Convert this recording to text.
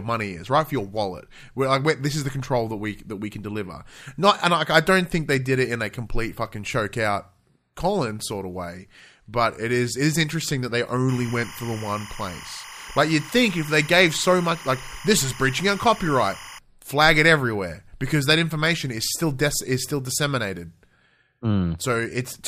money is, right for your wallet. We're like, we're, this is the control that we that we can deliver." Not, and I, I don't think they did it in a complete fucking choke out Colin sort of way, but it is it is interesting that they only went for the one place. Like you'd think if they gave so much, like this is breaching our copyright, flag it everywhere because that information is still des- is still disseminated. Mm. So it's to